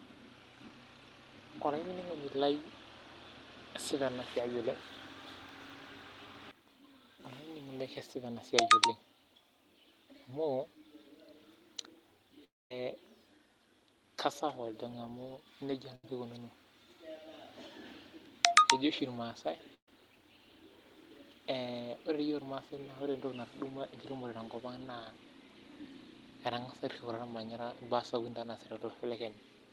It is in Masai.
kasawa naa amu nija ikunuuno ejo oshi ilmaasai eeh naa imbaa sapuki naasita tolosho le Kenya